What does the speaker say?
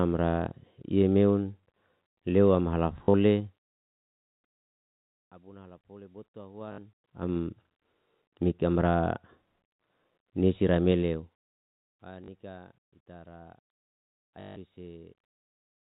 hunamra iye meon lewamahala fole abuna halafole bot'to ahuan am mikamra nesi ra meleo fanika itara aifese